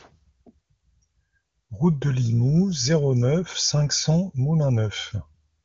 Route de Limoux, zéro neuf, cinq cents Moulin-Neuf